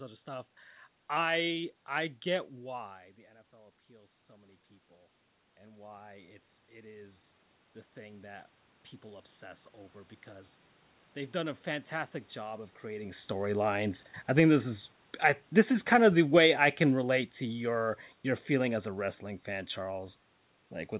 other stuff. I I get why the NFL appeals to so many people and why it's it is the thing that people obsess over because they've done a fantastic job of creating storylines. I think this is I this is kind of the way I can relate to your your feeling as a wrestling fan, Charles. Like with